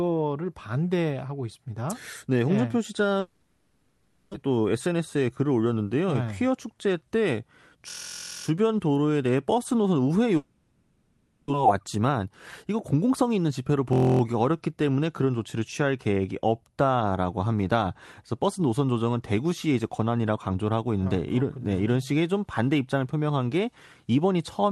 이거를 반대하고 있습니다. 네, 네. 홍준표 네. 시장이 또 SNS에 글을 올렸는데요. 네. 퀴어 축제 때 주변 도로에 대해 버스 노선 우회 왔지만 이거 공공성이 있는 집회로 보기 어렵기 때문에 그런 조치를 취할 계획이 없다라고 합니다. 그래서 버스 노선 조정은 대구시의 이제 권한이라고 강조를 하고 있는데 아, 이런 네, 이런 식의 좀 반대 입장을 표명한 게 이번이 처음이